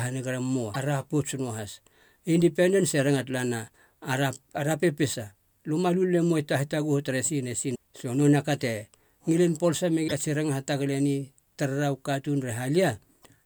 hanigar emoa, ara pouts noahas. Indipendens e ranga tala nena, ara- ara pepesa, lö malu lele moi ta hitaguhu tere si ne si so nonei a ka te ngilin polasa me tsi rangan hatagala eni, tarara u katunun ri halia,